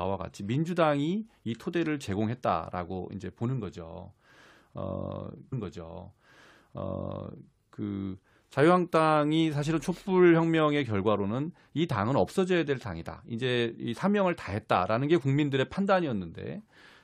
바와 같이 민주당이 이 토대를 제공했다라고 이제 보는 거죠. 어, 그 자유한국당이 사실은 촛불혁명의 결과로는 이 당은 없어져야 될 당이다. 이제 이 사명을 다했다라는 게 국민들의 판단이었는데